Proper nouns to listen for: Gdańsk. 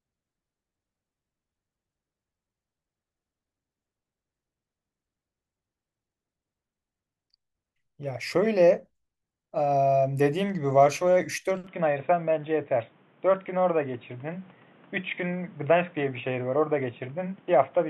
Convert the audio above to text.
Ya şöyle e, dediğim gibi Varşova'ya üç dört gün ayırsan bence yeter. dört gün orada geçirdin. üç gün Gdansk diye bir şehir var. Orada geçirdin. Bir hafta